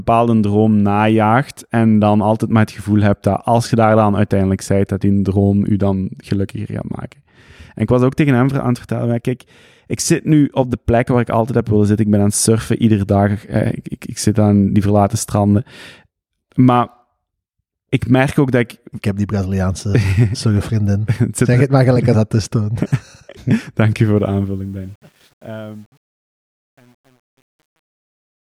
bepaalde droom najaagt en dan altijd maar het gevoel hebt dat als je daar dan uiteindelijk zijt, dat die droom u dan gelukkiger gaat maken. En ik was ook tegen hem aan het vertellen, kijk, ik zit nu op de plek waar ik altijd heb willen zitten. Ik ben aan het surfen iedere dag. Eh, ik, ik, zit aan die verlaten stranden. Maar ik merk ook dat ik... Ik heb die Braziliaanse, sorry vriendin. zeg het maar gelijk als dat te Toon. Dank je voor de aanvulling, Benny. Um, en, en je kijkt dan terug naar het